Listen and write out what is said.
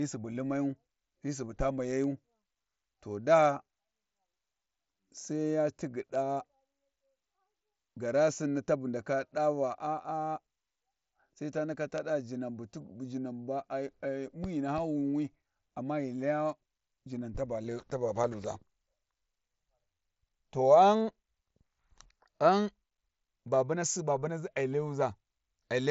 hyi subu limayu hyi subu taa mayayu to de sai ya tigyiɗa garasinni tani bu ndaka ɗa va a'a Sai ta ndaka ta ɗa jinan bu ti jinan ba a'a mun ghi naha wunwi amma ghi Laya jinan ta ba Laya ta ba haluʒa, to ghan–ghan babunasi babunaʒa a Layu ʒa ai